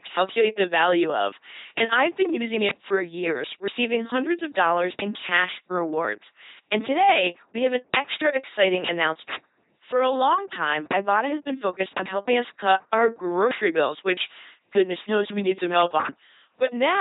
calculate the value of. And I've been using it for years, receiving hundreds of dollars in cash rewards. And today, we have an extra exciting announcement. For a long time, Ibotta has been focused on helping us cut our grocery bills, which goodness knows we need some help on. But now